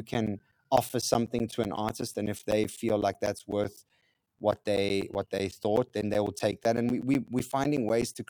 can offer something to an artist and if they feel like that's worth what they what they thought then they will take that and we, we we're finding ways to